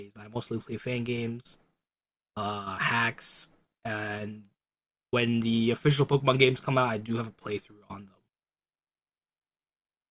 I mostly play fan games, uh, hacks, and when the official Pokemon games come out, I do have a playthrough on them.